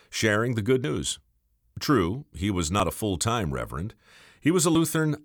sharing the good news. True, he was not a full time reverend. He was a Lutheran